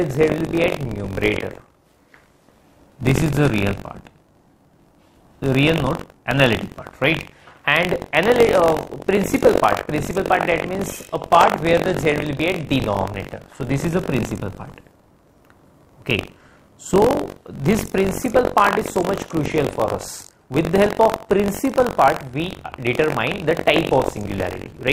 z will be at numerator. This is the real part. The real note analytic part right and uh, principal part principal part that means a part where the z will be at denominator. So this is a principal part. Okay. So this principal part is so much crucial for us with the help of principal part we determine the type of singularity